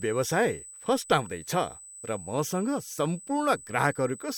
व्यवसाय फस्टाउँदै छ, र मसँग सम्पूर्ण ग्राहकहरूको